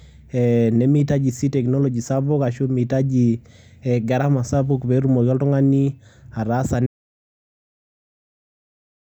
ee nemiitaji sii teknology sapuk ashu miitaji ee gharama sapuk peetumoki oltung'ani ataasa. Neeku